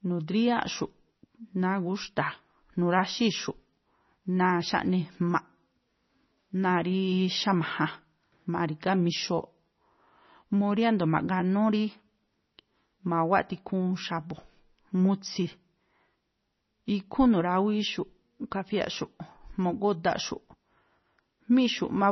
Nu̱dríyáa̱ꞌxu̱ꞌ náa̱ gúxta̱a̱, nu̱ráxíi̱xu̱ꞌ náa̱ xáꞌni jma̱ꞌ, náa̱ ríí xáma̱jan, ma̱ri̱gá mixooꞌ, mu riándo̱ ma̱ꞌganú rí ma̱wáꞌ tikhuun xa̱bu̱, mutsi̱, ikhú nu̱ráwííxu̱ꞌ kafiáꞌxu̱ꞌ mu̱ꞌgúdáꞌxu̱ꞌ jmíꞌxu̱ꞌ má